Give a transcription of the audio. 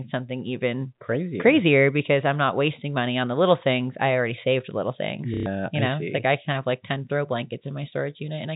something even crazier. crazier because I'm not wasting money on the little things. I already saved little things. Yeah. You know, it's like I can have like 10 throw blankets in my storage unit and I